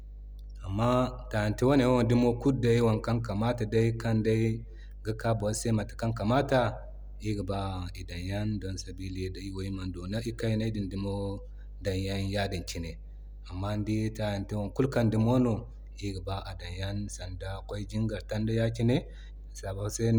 Amma taayante wane Yan wo dumo wakan kamata day kan day kika boro se Mata kan kamata iri ga ba a dayan don sabili da iri wo man doni i kayney wo danyan ya din ki ne. Amma ni di taayante wo kulkan dumo no iri ga ba i dan yan sanda ki kway jingaratanda yaki ne, a sabbay se